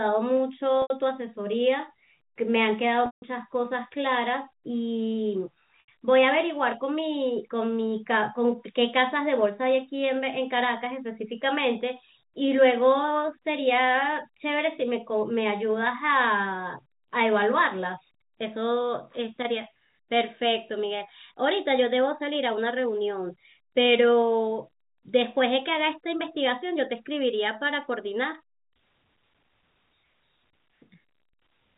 mucho tu asesoría, que me han quedado muchas cosas claras y Voy a averiguar con mi, con mi, ca- con qué casas de bolsa hay aquí en, Ve- en Caracas específicamente y luego sería chévere si me, co- me ayudas a, a evaluarlas. Eso estaría perfecto, Miguel. Ahorita yo debo salir a una reunión, pero después de que haga esta investigación yo te escribiría para coordinar.